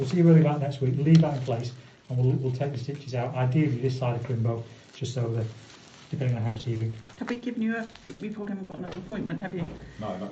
we'll see where we like next week. Leave that in place and we'll, we'll take the stitches out, ideally this side of Crimbo, just so that depending on how it's healing. Have we given you a, we probably haven't got another appointment, have you? No, not